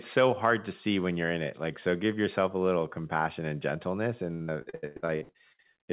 so hard to see when you're in it. Like so, give yourself a little compassion and gentleness, and the it, like